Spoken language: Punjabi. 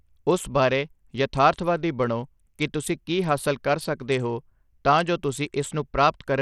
ਉਸ ਬਾਰੇ ਯਥਾਰਥਵਾਦੀ ਬਣੋ ਕਿ ਤੁਸੀਂ ਕੀ ਹਾਸਲ ਕਰ ਸਕਦੇ ਹੋ ਤਾਂ ਜੋ ਤੁਸੀਂ ਇਸ ਨੂੰ ਪ੍ਰਾਪਤ ਕਰਨ